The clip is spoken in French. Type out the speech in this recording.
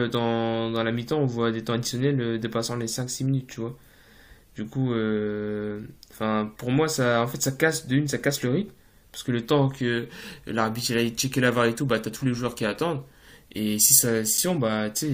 dans, dans la mi-temps, on voit des temps additionnels euh, dépassant les cinq six minutes, tu vois. Du coup, euh, enfin, pour moi, ça, en fait, ça casse, de une, ça casse le rythme. Parce que le temps que l'arbitre il aille checker la VAR et tout, bah, t'as tous les joueurs qui attendent. Et si ça, si répétition, bah, tu